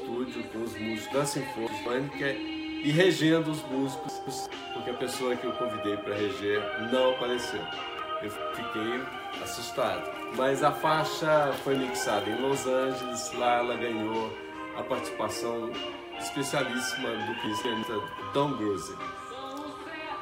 estúdio com os músicos da Sinfônica e regendo os músicos, porque a pessoa que eu convidei para reger não apareceu eu fiquei assustado. Mas a faixa foi mixada em Los Angeles, lá ela ganhou a participação especialíssima do pianista Don Grusin.